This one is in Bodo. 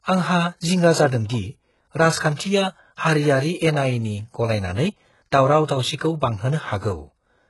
आंहा जिंगा जादों दि राजखान्थिआ हारियारि एनाएनि गलायनानै दावराव-दावसिखौ बांहोनो हागौ,